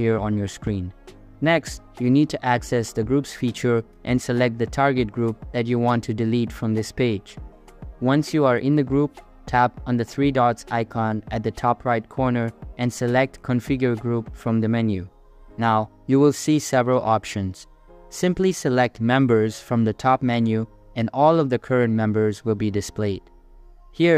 appear on your screen. Next, you need to access the groups feature and select the target group that you want to delete from this page. Once you are in the group, tap on the three dots icon at the top right corner and select configure group from the menu. Now, you will see several options. Simply select members from the top menu and all of the current members will be displayed. Here,